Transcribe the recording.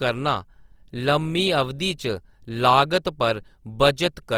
करना लम्मी अवधि च लागत पर बच्चत